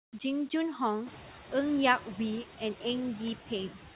Jing Jun Hong Ng Yak Whee and Eng Yee Peng